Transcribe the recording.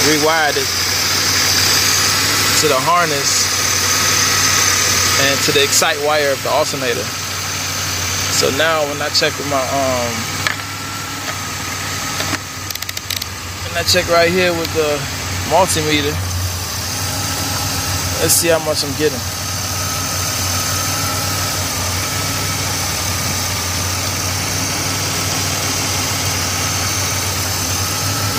rewired it to the harness and to the excite wire of the alternator. So now when I check with my um Open that check right here with the multimeter. Let's see how much I'm getting.